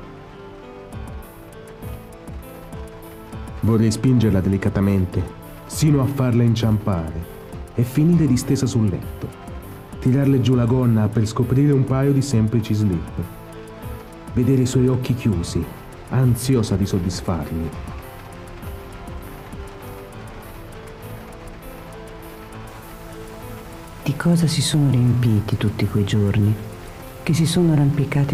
Vorrei spingerla delicatamente, sino a farla inciampare, e finire distesa sul letto. Tirarle giù la gonna per scoprire un paio di semplici slip vedere i suoi occhi chiusi, ansiosa di soddisfarmi. Di cosa si sono riempiti tutti quei giorni, che si sono arrampicati